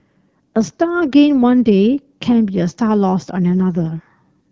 a star gained one day can be a star lost on another